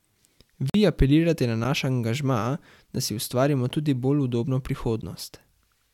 Vi apelirate na naš angažma, da si ustvarimo tudi bolj udobno prihodnost.